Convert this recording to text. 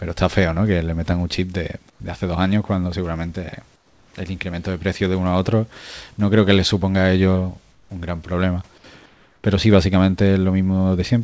Pero está feo, ¿no? Que le metan un chip de, hace dos años cuando seguramente el incremento de precio de uno a otro no creo que le suponga a ellos un gran problema. Pero sí, básicamente es lo mismo de siempre.